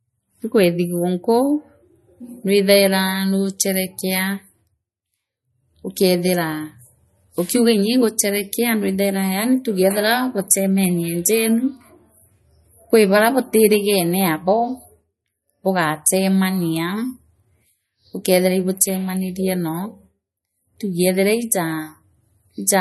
ntuku ee thigunku nwithaira nuuchenekea ukeethira ukiugaa nyaa ii gucherekea yaav thuge ethira buchemenie njena kwi baria buutirigene abo bugachemania ukithira ii buchemanirie noo tugee ethira ijaa ijaa